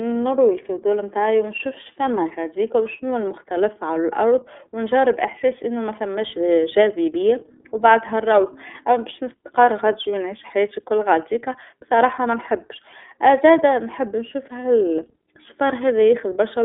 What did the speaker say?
نرو الفظول بتاعى ونشوف فما هاديكا وشنو المختلف على الأرض ونجرب إحساس أنو ما فماش جاذبية وبعدها نروح أو باش نستقر خالص ونعيش حياتي كلها هاديكا بصراحة ما نحبش ازادا نحب نشوف هالسفر هذا ياخد برشا